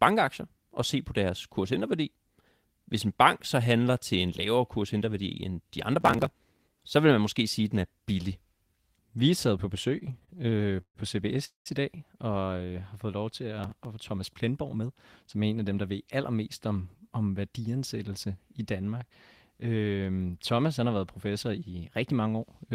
bankaktier og se på deres kursinderværdi. Hvis en bank så handler til en lavere kursinderværdi end de andre banker, så vil man måske sige, at den er billig. Vi sad på besøg øh, på CBS i dag, og øh, har fået lov til at, at få Thomas Plenborg med, som er en af dem, der ved allermest om, om værdiansættelse i Danmark. Øh, Thomas han har været professor i rigtig mange år